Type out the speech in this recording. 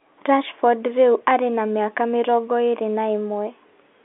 Rashford rĩu arĩ na mĩaka mĩrongo ĩĩrĩ na ĩmwe